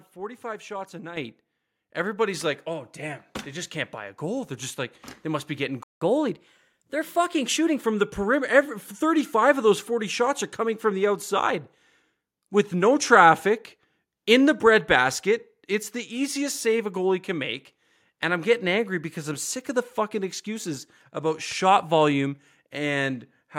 up 45 shots a night, everybody's like, "Oh damn, they just can't buy a goal. They're just like they must be getting goalied. They're fucking shooting from the perimeter. Every, 35 of those 40 shots are coming from the outside with no traffic in the breadbasket. It's the easiest save a goalie can make. And I'm getting angry because I'm sick of the fucking excuses about shot volume and